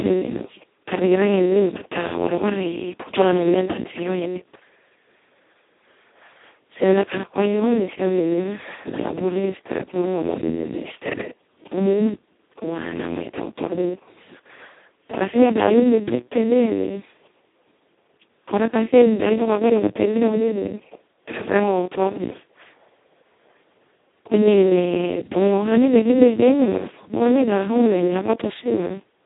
nimin tarireng enima ta varvar e putor ano mmen tasni loi. Sene na karkuayo ni, siam enima na laboreie steret mo un monga ma meneni steret mo un vanama yota utor min komia nama. Barasi nga blalon me blik teneni, horek asi nin deltu anga kaben mo tin long eni tarireng mo utor ma. Kone ne bungoha ni me geng me geng ma nobung ani ga ho ni nlakap toso.